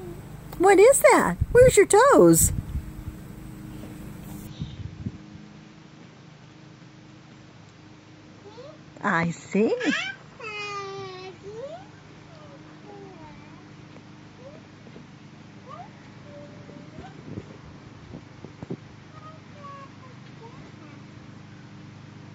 What is that? Where's your toes? I see.